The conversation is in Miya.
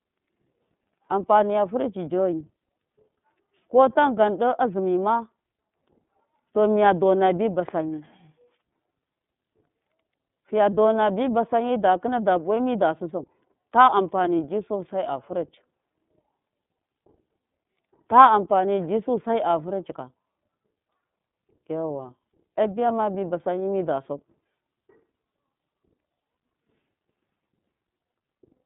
ampaniya fɨrɨcɨ jeyi kotan gan ɗe azɨmi ma to miya dona bi ba sanyi fiya dona bi basanyi da kɨna da buwai mi da sɨsau ta ampani sosai a fɨrɨcɨ ta ampani ji sosai a fɨrɨcɨ ka, yauwa abiyama bi ba sanyi mida sau.